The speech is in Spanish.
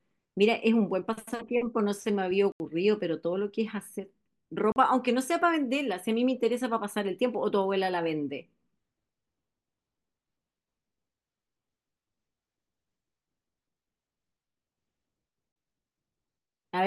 Mira, es un buen pasatiempo, no se me había ocurrido, pero todo lo que es hacer ropa, aunque no sea para venderla, si a mí me interesa para pasar el tiempo, o tu abuela la vende. A